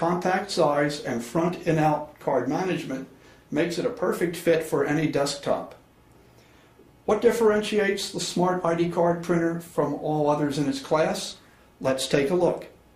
compact size and front and out card management makes it a perfect fit for any desktop. What differentiates the smart ID card printer from all others in its class? Let's take a look.